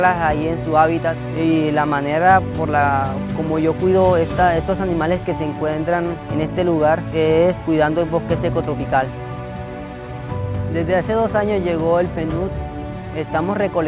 ahí en su hábitat y la manera por la como yo cuido estos animales que se encuentran en este lugar es cuidando el bosque seco tropical. Desde hace dos años llegó el PNUD, estamos